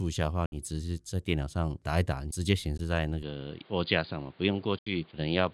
销的话，你只是在电脑上打一打，直接显示在那个货架上嘛，不用过去，可能要